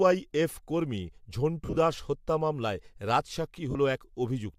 Y, F কর্মী ঝণ্টু দাস হত্যা মামলায়, রাজসাক্ষী হল এক, অভিযুক্ত